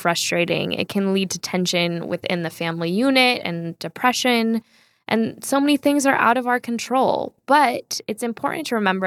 frustrating. It can lead to tension within the family unit and depression. And so many things are out of our control. But it's important to remember